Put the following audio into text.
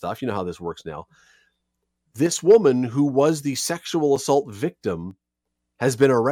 stuff, you know how this works now. This woman who was the sexual assault victim has been